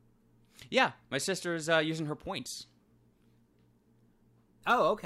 Yeah, my sister is uh, using her points. Oh,